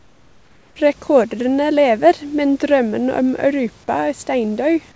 Rekordene lever, men drømmen om Europa er steindau.